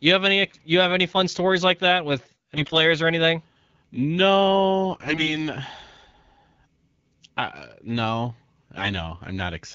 You have any you have any fun stories like that with any players or anything? No, I mean, uh, no, I know I'm not